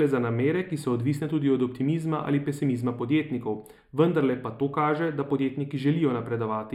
za namere, ki so odvisne tudi od optimizma ali pesimizma podjetnikov, vendarle pa to kaže, da podjetniki želijo napredovati